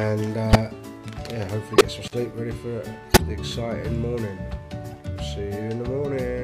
and uh, yeah, hopefully get some sleep ready for the exciting morning. See you in the morning.